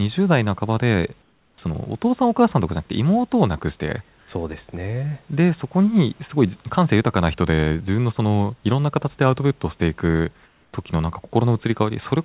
20代半ばでそのお父さんお母さんとかじゃなくて妹を亡くしてそうですねでそこにすごい感性豊かな人で自分のそのいろんな形でアウトプットしていく時のなんか心の移り変わりそれ